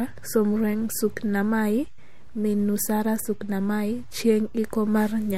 Somrueng Suknamai, min Nusara Suknamai, chieng' iko mar